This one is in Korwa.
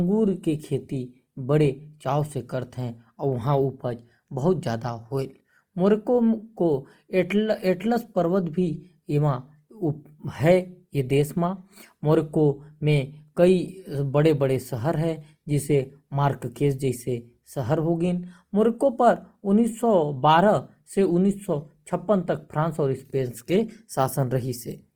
Sailed, Basque या Lebanon के जनजाति के हो सकत हे।